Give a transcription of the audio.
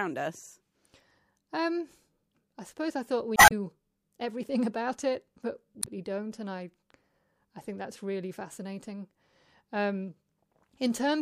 around us? Um, I suppose I thought we knew everything about it, but don't, and I, I think that's really fascinating. Um, in terms